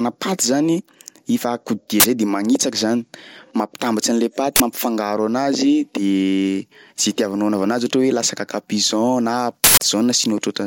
paty zany, i fa kodia zay de magnitsaky zany, mampitambaty an'le paty mampifangaro anazy de zay itiavanao anaovana azy, ohatry hoe lasa cacapigeon na paty jaune sy ny ohatraohatran'izay.